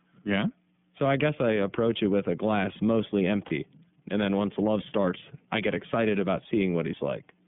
Yeah. So I guess I approach it with a glass mostly empty. And then once love starts, I get excited about seeing what he's like.